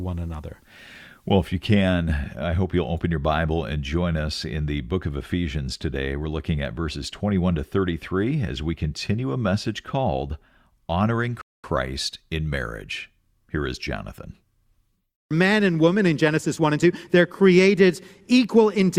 one another well, if you can, I hope you'll open your Bible and join us in the book of Ephesians today. We're looking at verses 21 to 33 as we continue a message called Honoring Christ in Marriage. Here is Jonathan. Man and woman in Genesis 1 and 2, they're created equal in